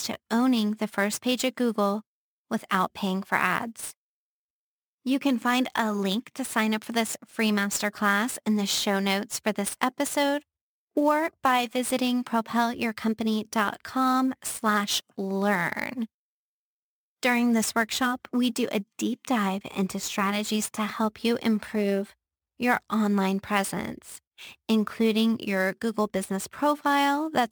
to owning the first page of Google without paying for ads. You can find a link to sign up for this free masterclass in the show notes for this episode or by visiting propelyourcompany.com slash learn. During this workshop, we do a deep dive into strategies to help you improve your online presence, including your Google business profile. That's